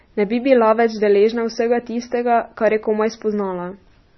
Ne bi bila več deležna vsega tistega, kar je komaj spoznala.